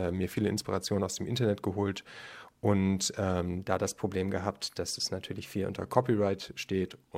äh, mir viele Inspirationen aus dem Internet geholt und ähm, da das Problem gehabt, dass es natürlich viel unter Copyright steht